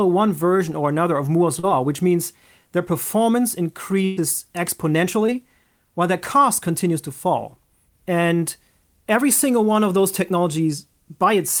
one version or another of Moore's law, which means their performance increases exponentially while their cost continues to fall. And every single one of those technologies by